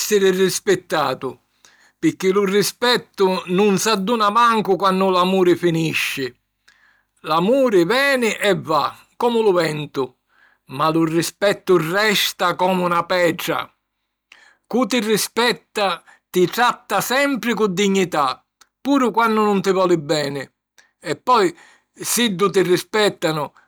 èssiri rispittatu, pirchì lu rispettu nun s’adduna mancu quannu l’amuri finisci. L’amuri veni e va, comu lu ventu, ma lu rispettu resta comu na petra. Cu' ti rispetta, ti tratta sempri cu dignità, puru quannu nun ti voli beni. E poi, siddu ti rispèttanu…